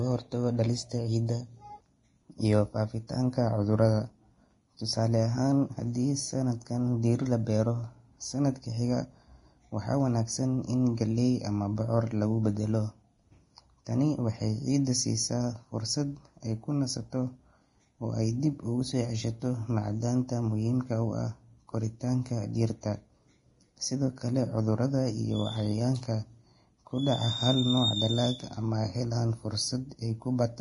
hortago daalista ciidda iyo faafitaanka cudurrada. Tusaale ahaan, haddii sanadkan digir la beero, sanadka xiga waxaa wanaagsan in galley ama bocor lagu beddelo. Tani waxay ciidda siisaa fursad ay ku nasato oo ay dib ugu soo ceshato macdanta muhiimka u ah koritaanka dhirta. Sidoo kale, cudurrada iyo cayayaanka ku dhaca hal nooc dalag ma helaan fursad ay ku bataan